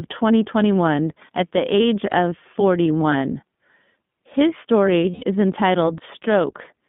2021 at the age of 41. His story is entitled Stroke